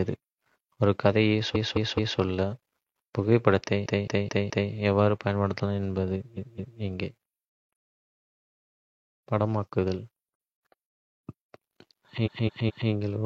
ஒரு கதையைச் சொல்ல புகைப்படத்தை எவ்வாறு பயன்படுத்தலாம் என்பது இங்கே.